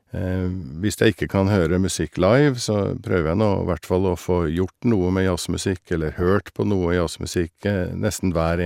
Hvis jeg ikke kan høre musikk live, så prøver jeg nå hvert fall å få gjort noe med jazzmusikk eller hørt på noe jazzmusikk nesten hver